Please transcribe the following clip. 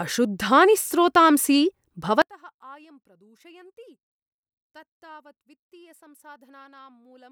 अशुद्धानि स्रोतांसि भवतः आयं प्रदूषयन्ति? तत्तावत् वित्तीयसंसाधनानां मूलम्